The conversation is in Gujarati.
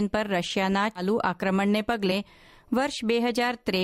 પર રશિયાના ચાલુ આક્રમણને પગલે વર્ષ બે હજાર